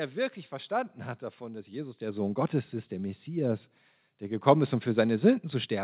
er wirklich verstanden hat davon, dass Jesus der Sohn Gottes ist, der Messias, der gekommen ist, um für seine Sünden zu sterben.